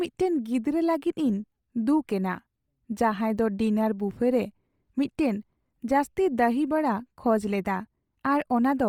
ᱢᱤᱫᱴᱟᱝ ᱜᱤᱫᱽᱨᱟᱹ ᱞᱟᱹᱜᱤᱫ ᱤᱧ ᱫᱩᱠ ᱮᱱᱟ ᱡᱟᱦᱟᱸᱭ ᱫᱚ ᱰᱤᱱᱟᱨ ᱵᱩᱯᱷᱮ ᱨᱮ ᱢᱤᱫᱴᱟᱝ ᱡᱟᱹᱥᱛᱤ ᱫᱟᱦᱤ ᱵᱷᱟᱲᱟ ᱠᱷᱚᱡ ᱞᱮᱫᱟ ᱟᱨ ᱚᱱᱟ ᱫᱚ